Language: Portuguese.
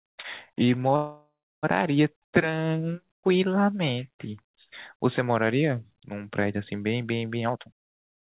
e moraria tranquilamente. Você moraria num prédio assim, bem, bem, bem alto?